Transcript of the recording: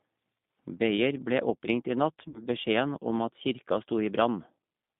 Beyer ble oppringt i natt beskjeden om at kirka sto i brann.